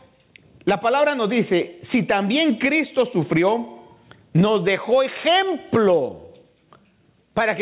la palabra nos dice, si también Cristo sufrió, nos dejó ejemplo para que